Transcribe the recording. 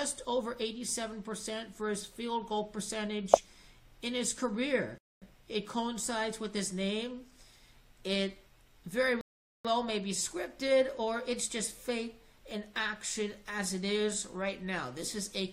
just over 87% for his field goal percentage in his career. It coincides with his name. It very well may be scripted or it's just fate in action as it is right now. This is a